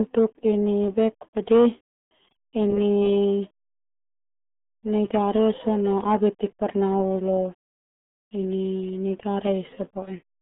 Negara ia sona au beti pernah leo negara esa boe.